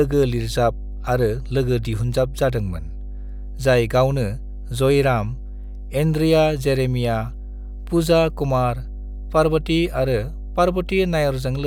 लोगो-लिरजाब आरो लोगो-दिहुनजाब जादोंमोन, जाय गावनो जयराम, एंड्रिया जेरेमिया, पूजा कुमार, पार्वती आरो पार्वती नायरजों